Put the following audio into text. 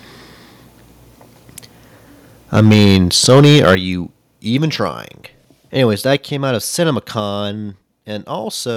I mean, Sony, are you even trying? Anyways, that came out of CinemaCon, and also